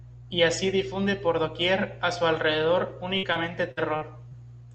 Y así difunde por doquier a su alrededor únicamente terror.